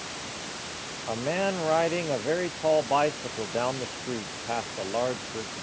Am man riding a very tall bicycle down the street, past a large brick